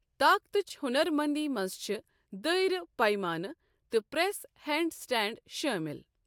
طاقتٕچ ہُنَر مٔنٛدی منٛز چھِ دٲیرٕ، پَیمانہٕ، تہٕ پریس ہینڈ سٹینڈ شٲمِل۔